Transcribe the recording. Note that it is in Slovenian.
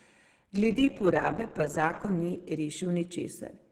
Glede porabe pa zakon ni rešil ničesar.